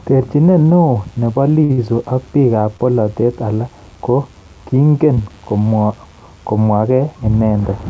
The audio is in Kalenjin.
Terchinet neo nebo Lissu ak biik ab bolotet alaak ko kiingen komwagei inendet